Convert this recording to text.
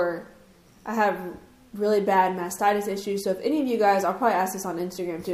I have really bad mastitis issues, so if any of you guys, I'll probably ask this on Instagram too.